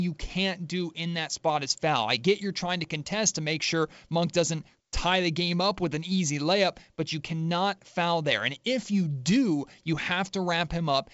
you can't do in that spot is foul. I get you're trying to contest to make sure Monk doesn't tie the game up with an easy layup, but you cannot foul there. And if you do, you have to wrap him up